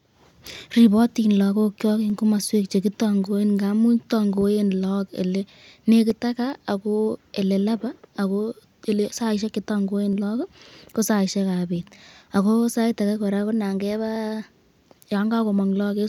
Ribotin lagokyok eng komoswek che kitangoen ngamun tangoen lagok ele nekit ak gaa ako ele labaa ako saisiek che tangoen lagok ii, ko saisiekab bet ako saitake kora ko nangebaa yon kakomong lagok en